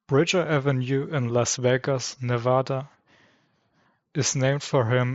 Bridger Avenue in Las Vegas, Nevada is named for him